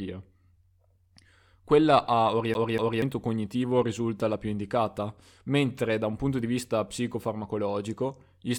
Quella a orientamento cognitivo risulta la più indicata, mentre da un punto di vista psicofarmacologico gli